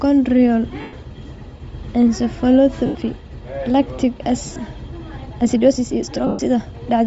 mitochondrial encephalomyopathy, lactic acidosis, iyo stroke sida